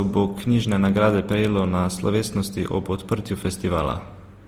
bo knjižne nagrade prejelo na slovesnosti ob odprtju festivala.